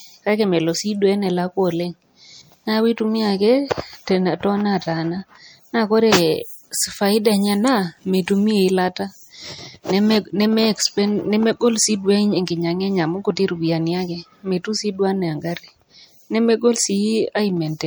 kake melo sii duo enelakwa sii duo oleng' kake intumia ake too nataana, naa kore faida enye naa meitumia eilata. Nemee sii duo expensive, megol sii duo ekinyang'ata enye amu inkuti ropiani ake. Metiu sii duo anaa eng'ari, nemegol sii duo ai maintain